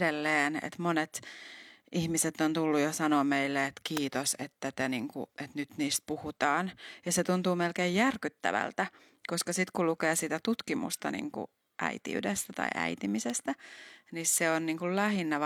edelleen, että monet ihmiset on tullut jo sanoa meille, että kiitos, että, te niin kuin, että nyt niistä puhutaan. Ja se tuntuu melkein järkyttävältä, koska sitten kun lukee sitä tutkimusta niin kuin äitiydestä tai äitimisestä, niin se on niin kuin lähinnä